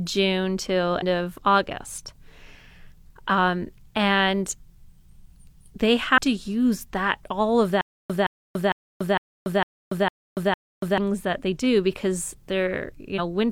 June till of August. Um, and they have to use that all of that things that they do because they're, you know, winter